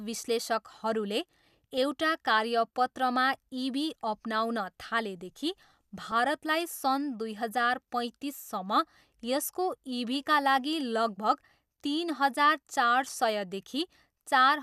विश्लेषकहरूले एउटा कार्यपत्रमा इभी अपनाउन थालेदेखि, भारतलाई सन् दुई हजार पैँतिससम्म यसको इभीका लागि लगभग तिन हजार चार सयदेखि चार